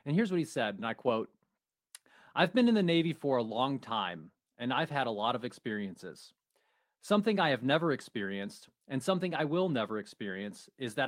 And here's what he said, and I quote: "I've been in the Navy for a long time, and I've had a lot of experiences." Something I have never experienced, and something I will never experience, is that